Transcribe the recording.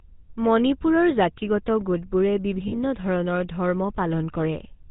মণিপুৰৰ জাতিগত গোটবোৰে বিভিন্ন ধৰণৰ ধৰ্ম পালন কৰে।